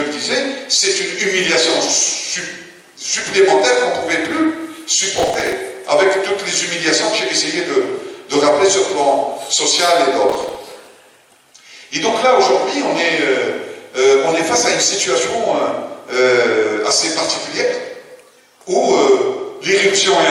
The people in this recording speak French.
je le disais, c'est une humiliation supplémentaire qu'on ne pouvait plus supporter avec toutes les humiliations que j'ai essayé de, de rappeler ce plan social et d'autres. Et donc là, aujourd'hui, on, est, euh, euh, face à une situation euh, assez particulière où l'éruption